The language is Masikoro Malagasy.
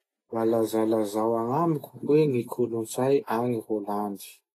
Mba lazalazao agnamiko hoe ny kolotsay agny Holandy?